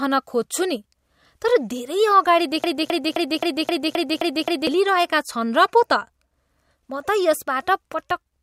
रहन खोज्छु नि, तर धेरै अगाडिदेखि खेलिरहेका छन् र पो त। म यसबाट पटक्क